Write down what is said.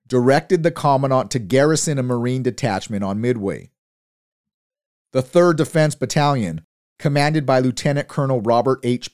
directed the Commandant to garrison a Marine detachment on Midway the 3rd Defense Battalion, commanded by Lieutenant Colonel Robert H.